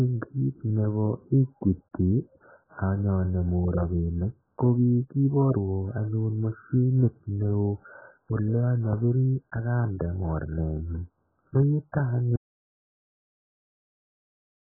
benkit nepo Equity anyanemu rapinik ko kikiparwa anyun mashinit ne oo ole anyapiri ak ande morenenyu. Ko yuto anyun